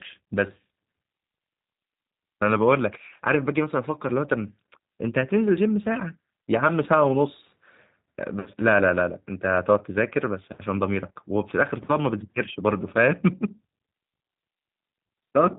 بس انا بقول لك عارف باجي مثلا افكر لو انت انت هتنزل جيم ساعه يا عم ساعه ونص بس لا لا لا لا انت هتقعد تذاكر بس عشان ضميرك وفي الاخر طبعا ما بتذاكرش برضه فاهم ده-